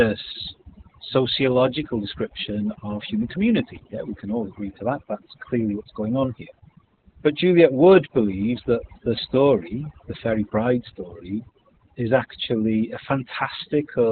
obvious sociological description of human community. Yeah, we can all agree to that. That's clearly what's going on here. But Juliet Wood believes that the story, the fairy bride story, is actually a fantastical